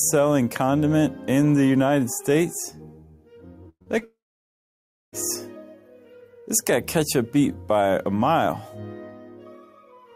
selling condiment in the United States? That mayonnaise. This guy ketchup beat by a mile.